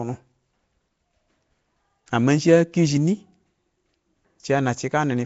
nɔ, shɪ kɛ shɪn nɪ? shɪya nə shɪ kə nɔnɪ